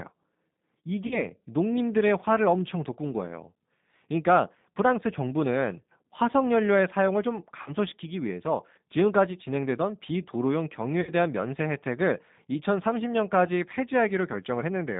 이게 농민들의 화를 엄청 돋군 거예요. 그러니까 프랑스 정부는 화석 연료의 사용을 좀 감소시키기 위해서 지금까지 진행되던 비도로용 경유에 대한 면세 혜택을 2030년까지 폐지하기로 결정을 했는데요.